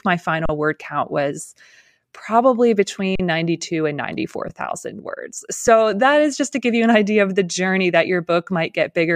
my final word count was probably between 92 and 94,000 words. So that is just to give you an idea of the journey that your book might get bigger